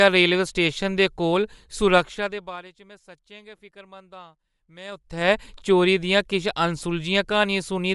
rail स्टेशनै दे कोल सुरक्षा दे बारे च में सच्चें गै फिकरमंद आं; में उत्थै चोरी दियां किश अनसुलझियां क्हानियां सुनी